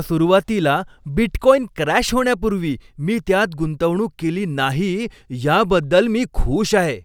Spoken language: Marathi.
सुरुवातीला बिटकॉइन क्रॅश होण्यापूर्वी मी त्यात गुंतवणूक केली नाही याबद्दल मी खुश आहे.